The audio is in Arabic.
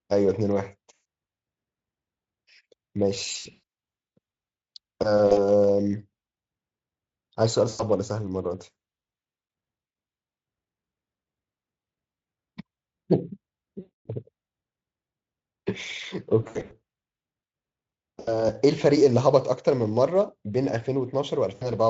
ايوه 2 1 ماشي أم... عايز سؤال صعب ولا سهل المره دي اوكي ايه الفريق اللي هبط اكتر من مره بين 2012